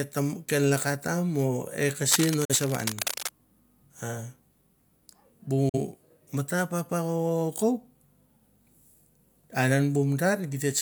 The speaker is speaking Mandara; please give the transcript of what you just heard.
en ka lakaton o ekesnsen o esewang bu matapapa ong ngo kokouk git te